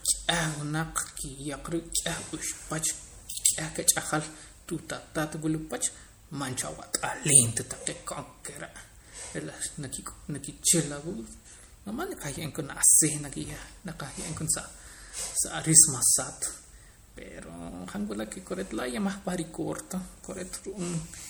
k'eh wunaq kiyoq ra k'eh uxpach k'eh kach'ajal atuut ataat wula pach man cha awat'aliim ta taqee' konkere' re' nakichila awuu' nomas kah kiye'eem janaj asiij y ya nakaj ye'eem koon sa sa ariis masat pero han wula' kore'eet loo' ya maj parikoor ta kore'eet hoj